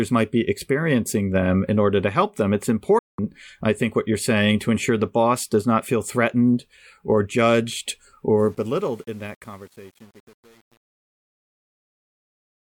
might be experiencing them in order to help them. It's important, I think, what you're saying to ensure the boss does not feel threatened or judged or belittled in that conversation because they instantly will be defensive or